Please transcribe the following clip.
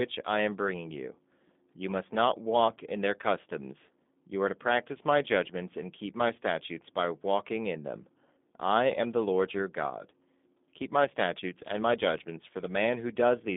which I am bringing you. You must not walk in their customs. You are to practice my judgments and keep my statutes by walking in them. I am the Lord your God. Keep my statutes and my judgments, for the man who does these